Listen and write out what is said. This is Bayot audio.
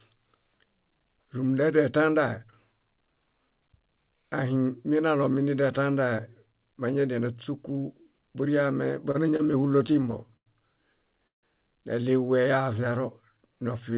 rúmunda detãdae, ahiŋ minalomi nidetãdae miñadia náśoku buriame bónañamehulo timbo, náɭeġu eyaviaro noṗiźe